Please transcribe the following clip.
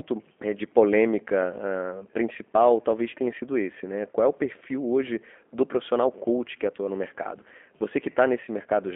é, de polêmica uh, principal talvez tenha sido esse. Né? Qual é o perfil hoje do profissional coach que atua no mercado? Você que está nesse mercado